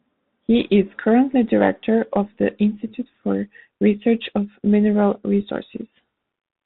He is currently director of the institute for research of mineral resources.